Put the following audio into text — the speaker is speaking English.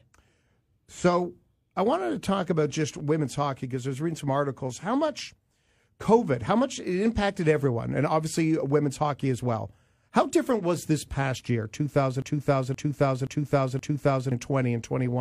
So I wanted to talk about just women's hockey because I was reading some articles. How much COVID, how much it impacted everyone, and obviously women's hockey as well. How different was this past year, 2022, 2020 and 21